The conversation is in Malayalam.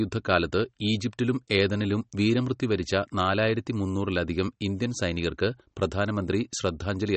ലോകമഹായുദ്ധകാലത്ത് ഈജിപ്തിലും ഏദനിലും വീരമൃത്യു വരിച്ച നാലായിരത്തി മുന്നൂറിലധികം ഇന്ത്യൻ സൈനികർക്ക് പ്രധാനമന്ത്രി ശ്രദ്ധാഞ്ജലിയർപ്പിച്ചു.